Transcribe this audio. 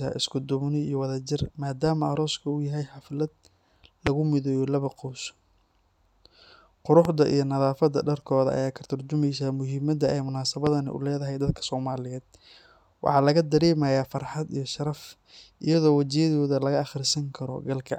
isku-duubni iyo wadajir, maadaama arooska uu yahay xaflad lagu mideeyo laba qoys. Quruxda iyo nadaafadda dharkooda ayaa ka tarjumaysa muhiimadda ay munaasabaddani u leedahay dadka Soomaaliyeed. Waxaa laga dareemayaa farxad iyo sharaf, iyadoo wejiyadooda laga akhrisan karo